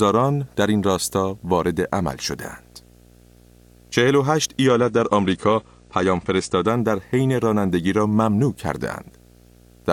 در این راستا وارد عمل شدند. 48 ایالت در آمریکا پیام فرستادن در حین رانندگی را ممنوع کردند در